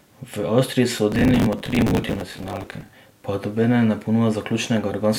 V Avstriji so denimo tri multinacionalke, pa nobena ne ponuja zaključenega organskega